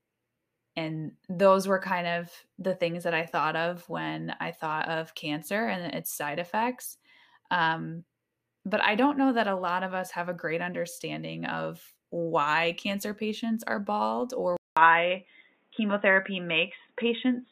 and those were kind of the things that I thought of when I thought of cancer and its side effects. Um, but I don't know that a lot of us have a great understanding of why cancer patients are bald or why chemotherapy makes patients